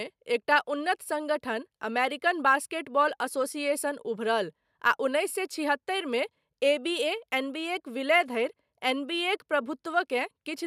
एकटा उन्नत सङ्गठन, अमेरिकन बास्केटबॉल एसोसिएशन उभरल आ उन्नैस सए छिहत्तरिमे एबीए एनबीएक विलय धरि एनबीएक प्रभुत्वकेँ किछु